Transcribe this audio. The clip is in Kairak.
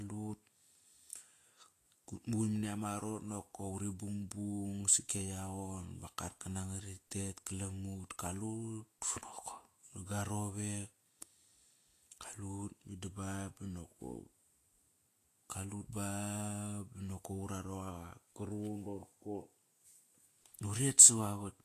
qalut. Ut muqun mani ama arot nokop uri bungbung sake yagon. Ma kar kana nga tet klam ut. Kalut nakop. Gua rovek kalut, meda ba nokop, kalut ba, ba nakop ura roqa quruqum roqorko da uret savavat